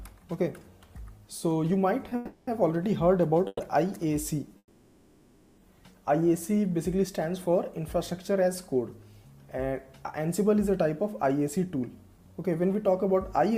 okay so you might have already heard about IAC. IAC basically stands for infrastructure as code and Ansible is a type of IAC tool. Okay, when we talk about